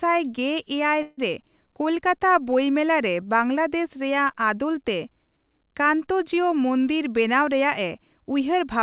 ᱒᱐᱑᱗ ᱨᱮ ᱠᱳᱞᱠᱟᱛᱟ ᱵᱚᱭ ᱢᱮᱞᱟ ᱨᱮ ᱵᱟᱝᱞᱟᱫᱮᱥ ᱨᱮᱭᱟᱜ ᱟᱫᱚᱞ ᱛᱮ ᱠᱟᱱᱛᱚᱡᱤᱣ ᱢᱚᱱᱫᱤᱨ ᱵᱮᱱᱟᱣ ᱨᱮᱭᱟᱜᱼᱮ ᱩᱭᱦᱟᱹᱨᱼᱵᱷᱟᱵᱱᱟ